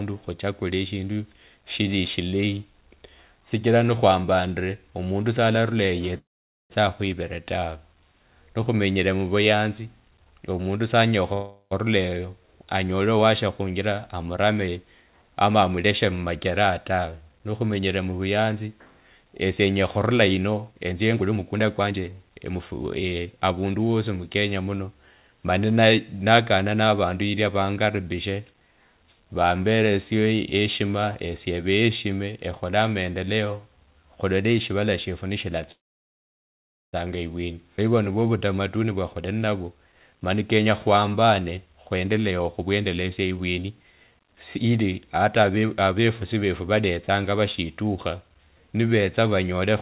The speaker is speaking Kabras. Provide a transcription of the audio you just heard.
khuchakula eshindu shiloshileyi shichira nikhwambanile omundu salarulaeyo yetse akhwivire tawe. Nikhumenyire muvuyanzi omundu sanyela khurula eyo anyole owasho khwijila amurame ama amuleshe mumajiraha tawe, nikhumenyire muvuyanzi esie senyela khurula ino enzie engule omukunda kwanje em fo avundu wasi mukenya mumo, mani nayo nakana na avandu ilia mani vangaribishe vambelesie heshima, esie eveshime ekhole amaendeleo khulole eshivala shefu nishilatsanga ivweni hivyo nivwo ovutamaduni vukhuli ninavyo mani, khwambane khwendelee khuuwendelesha ivweni sii ili hata avefsi vefu veletsanga washitukha nivetsa vanyole